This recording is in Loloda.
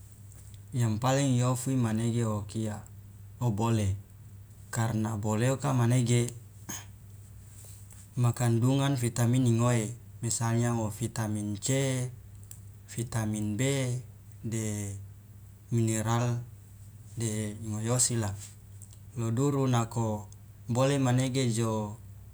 yang paling iofi manege okia obole karna bole oka manege ma kandungan vitamin ingoe misalnya ovitamin c vitamin b de mineral de ingoe osi la lo duru nako bole manege jo